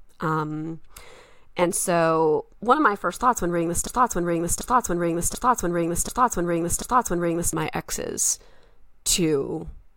Um, and so, one of my first thoughts when reading the study my exes to